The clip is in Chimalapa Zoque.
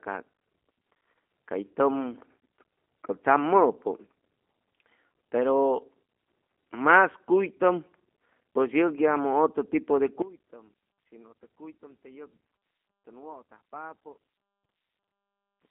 ca cay tʉm ca tzamʉpʉ pero mas cuytʉm pues yʉg yamʉ otro tipo de cuytʉm shinʉ te cuytʉm te yʉg tʉn wʉtajpapʉ